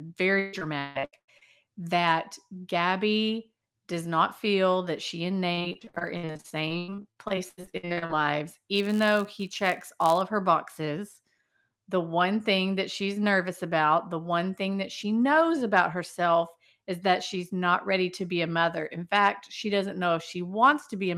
very dramatic, that Gabby does not feel that she and Nate are in the same places in their lives, even though he checks all of her boxes. The one thing that she's nervous about, the one thing that she knows about herself is that she's not ready to be a mother. In fact, she doesn't know if she wants to be a